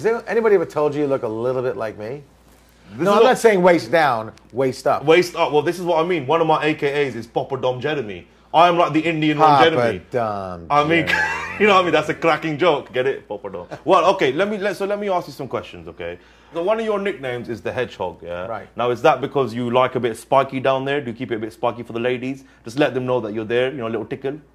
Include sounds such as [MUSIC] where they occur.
anybody ever told you you look a little bit like me? This no, I'm not saying waist down, waist up. Waist up. Well, this is what I mean. One of my AKAs is Papa Dom Jeremy. I'm like the Indian Papa one, Dumb I mean, [LAUGHS] you know, what I mean, that's a cracking joke. Get it, Papa Dom. well, okay. Let me let so let me ask you some questions, okay? So one of your nicknames is the Hedgehog. Yeah. Right. Now, is that because you like a bit spiky down there? Do you keep it a bit spiky for the ladies? Just let them know that you're there. You know, a little tickle.